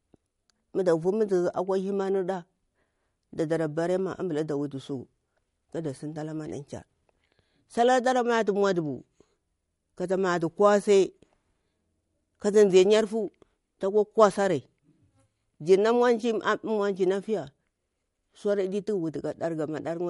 mah davu man zaha akwa himar ɓa barema ambula da wutu su kada sirita ala maƙankyar, sa ata matu maudubu kata matu kosai kafa zai a yarfu akwa kwasan jirna munchi na fiya sudi tujir wuta ka dar ka maɗajirwa